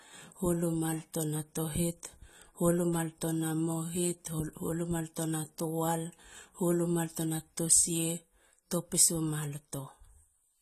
huol u maloto na tolima. huol u maloto na tohit. huol u maloto na mohit na tuwal. huol u maloto na huol. topisu maloto.